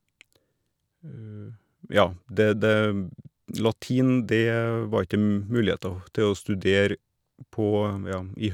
ja, det det latin det var itj det m muligheter til å studere, på ja, i